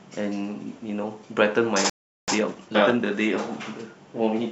and you know brighten my day or brighten the days of for me